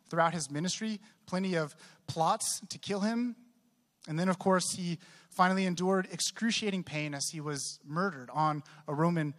throughout his ministry, plenty of plots to kill him. And then, of course, he finally endured excruciating pain as he was murdered on a Roman